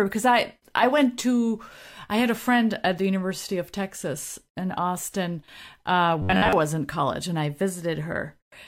because I I went to I had a friend at the University of Texas in Austin uh, when I was in college, and I visited her.